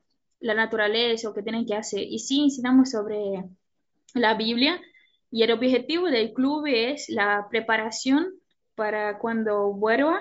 la naturaleza o qué tienen que hacer, y sí enseñamos sobre la Biblia. Y el objetivo del club es la preparación para cuando vuelva